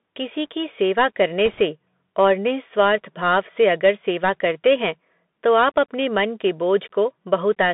किसी की सेवा करने से, और निःस्वार्थ भाव से अगर सेवा करते हैं, तो आप अपने मन के बोझ को बहुत